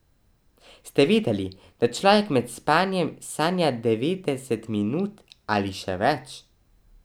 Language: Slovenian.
Ste vedeli, da človek med spanjem sanja devetdeset minut ali še več?